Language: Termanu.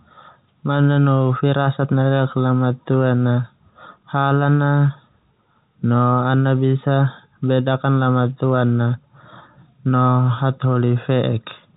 Manu nanu firasat nalelak lamatuan aa halan na, no ana bisa bedakan lamatuan a no hataholo fe'ek.